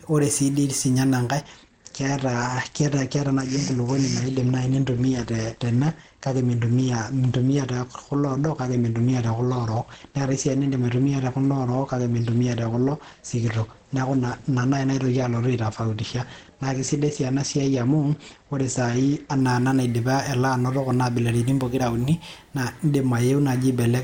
Ore sii dei ninye ena nkae keata naaji enkuluponi naidim naii nintumiya tene, kake mintumiyaa too kulo oodo kake mintumiya too kulo oorok, neatae esiana niindim aituiyai te kuna oorok kake mintumiya too kulo sikito, naaku naa ina naa nalotu aitoki aitafautisha, naa kesidai sii ena siai amuu, ore saii anaa ena naidipa an anoto kuna abilaritin pookin, naa indim ayeu naaji aibelekenya